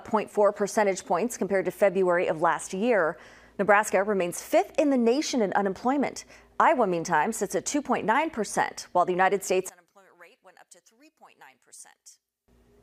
0.4 percentage points compared to February of last year. Nebraska remains fifth in the nation in unemployment. Iowa, meantime, sits at 2.9%, while the United States unemployment rate went up to 3.9%.